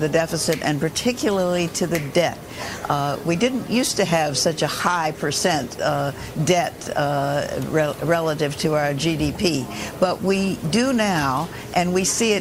the deficit and particularly to the debt. Uh, we didn't used to have such a high percent uh, debt uh, re relative to our GDP, but we do now, and we see